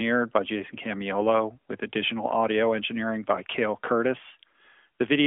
engineered by Jason Camiolo, with additional audio engineering by Cale Curtis. The video